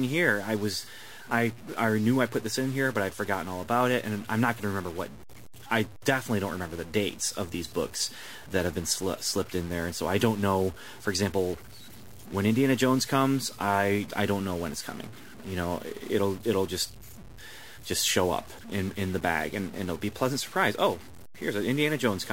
here. I was I I knew I put this in here, but I'd forgotten all about it, and I'm not going to remember what I definitely don't remember the dates of these books that have been sli- slipped in there. And so I don't know, for example, when Indiana Jones comes, I, I don't know when it's coming. You know, it'll, it'll just, just show up in, in the bag and, and it'll be pleasant surprise. Oh, here's an Indiana Jones